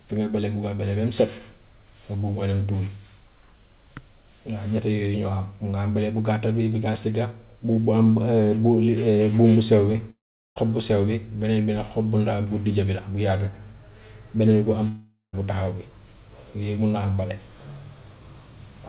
fi ngay bale bugga bale ba mu set nga buub nga dem tuuri. Ndax ñett yooyu ñoo am, mun nga am beneen bu gàtt bi, bi ngay sëgga bu bu am bu- li buum bu sew bi, xob bu sew bi, beneen bi nag xob bu nda- bu dijji bi la bu yàgg bi, beneen boo xam bu taxaw bi la, yooyu yëpp mun naa am bale